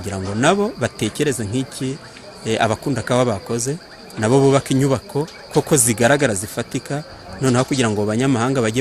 kugira ngo nabo batekereze nk'iki eh, abakunda akaba bakoze nabo bubaka inyubako koko zigaragara zifatika noneho kugira ngo abanyamahanga bajye